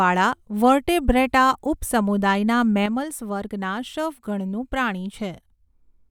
Vertebrata ઉપસમુદાયના mammals વર્ગના શફગણનું પ્રાણી છે.